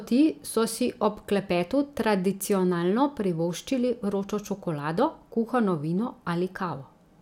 poti so si ob klepetu tradicionalno privoščili vročo čokolado, kuhano vino ali kavo.